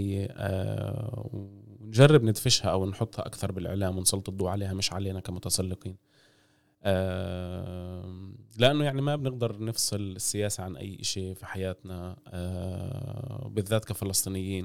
آه ونجرب ندفشها أو نحطها أكثر بالإعلام ونسلط الضوء عليها مش علينا كمتسلقين آه لأنه يعني ما بنقدر نفصل السياسة عن أي شيء في حياتنا آه بالذات كفلسطينيين